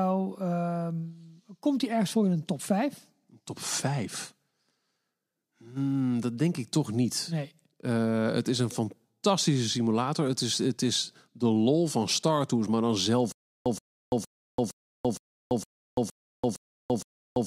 jouw... Ehm, komt hij ergens voor in een top 5? top 5. Hmm, dat denk ik toch niet. Nee. Eh, het is een fantastische simulator. Het is, het is de lol van Star Tours, maar dan zelf